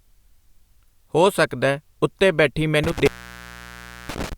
ਹੋ ਸਕਦੈ ਉੱਤੇ ਬੈਠੀ ਮੈਨੂੰ